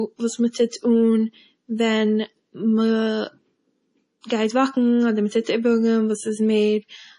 וואס מ'טוט אן ווען מ'גייט וואקן אדער מ'טוט איבונגען וואס איז מער